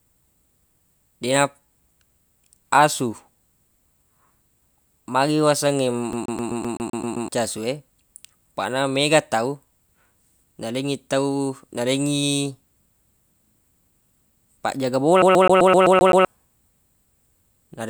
asu magi wasengngi macca asu e paq na mega tau nalengngi tau nalengngi pajjaga bola